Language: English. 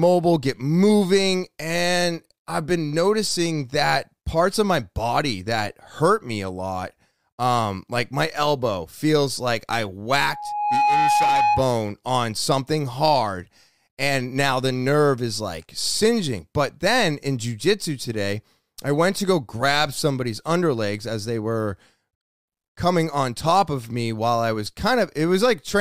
mobile, get moving, and I've been noticing that parts of my body that hurt me a lot, um, like my elbow feels like I whacked the inside bone on something hard, and now the nerve is like singeing. But then in jujitsu today, I went to go grab somebody's underlegs as they were coming on top of me while I was kind of, it was like